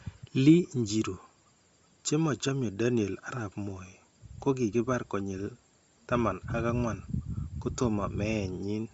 Lee njiru: Chemachame Daniel Arap Moi 'kokibaar konyill 14' kotomo meet nyin